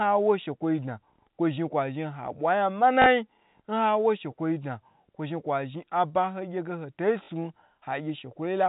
wo shekwoyi dna kwo zhin kwa zhin ha bwa yan manayi, n hawo shekwoyi dna ho zhin ha gye aba hoto sin shekwo